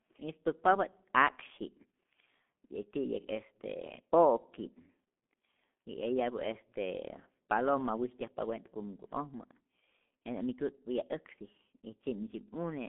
ispäkpapä't a'ksyi, e ti'yäk estee po'ki, y eyapä estee paloma wijtyajpapä jenä kumku'ojmä, jennä mi kyu'tpä'yaj äksi y tzyi'mtzyip'une